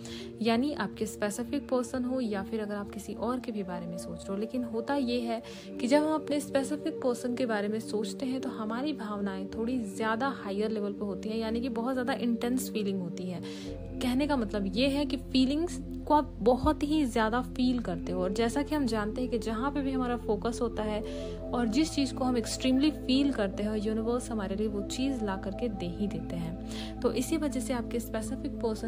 यानी आपके specific person हो या फिर अगर आप किसी और के भी बारे में सोच रहे हो लेकिन होता ये है कि जब हम अपने स्पेसिफिक पर्सन के बारे में सोचते हैं तो हमारी भावनाएं थोड़ी ज़्यादा हायर लेवल पर होती हैं यानी कि बहुत ज़्यादा इंटेंस फीलिंग होती है कहने का मतलब ये है कि फीलिंग्स को आप बहुत ही ज़्यादा फील करते हो और जैसा कि हम जानते हैं कि जहाँ पे भी हमारा फोकस होता है और जिस चीज़ को हम एक्सट्रीमली फील करते हैं यूनिवर्स हमारे लिए वो चीज़ ला करके दे ही देते हैं तो इसी वजह से आपके स्पेसिफिक पर्सन